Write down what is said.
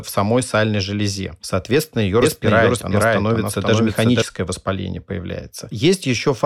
в самой сальной железе. Соответственно, ее распирает, она становится, даже механическое воспаление появляется. Есть еще